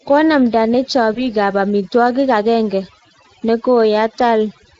Konamta nechapik ap amitwaking akeng nekoyatal